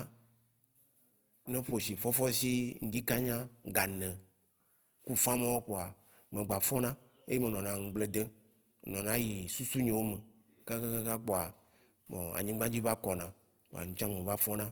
eƒo shifɔfɔ shí ŋdzika nya gane kufã ma woa kpoa, me gba fɔ̃ na e me nɔnɔ ŋgble de. Ŋnɔnɔ yi susu nye wo me kakakaka kpoa, bon anyigba dzi va kɔna, mtsã mva fɔ̃na